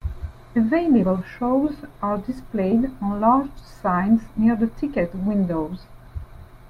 Available shows are displayed on large signs near the ticket windows.